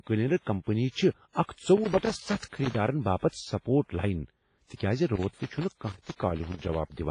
cleaner company چھ اکھ ژۄۄہُ بٹہ ستھَ خریدارن باپتھ سپورٹ لاین تکیاز روتلہ چھنہٕ کانٛہہ تہ کالہِ ہٖند جواب دوان